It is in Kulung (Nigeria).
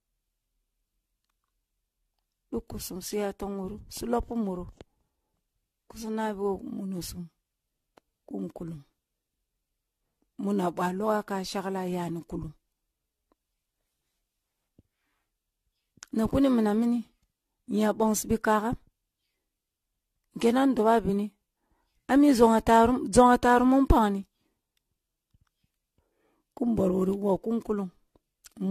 dukusum suya tong wun so loppu min kusu nibi who munisum kun kullung, muna boh a loghs ka shaglaya ni kullung na kuni minam mini inye bongsibi kagam, nicena dobah a bani a mi zongha tarun zongle tarum mun pakni kum bol wuri wogh kun